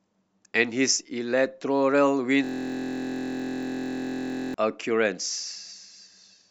and his electoral wins occurrence